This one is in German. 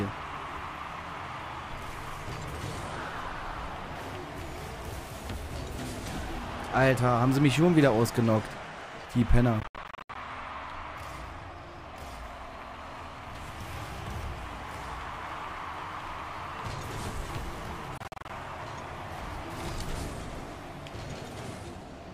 Alter, haben sie mich schon wieder ausgenockt. Die Penner.